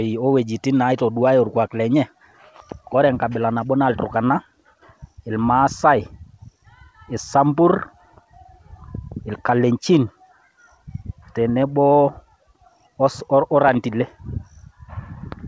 owuejitin naitaduaaya orkuak lenye, ore enkabila nabo naa ilturukana, irmaasai, isamburr, irkalenjin tenebo orrendile.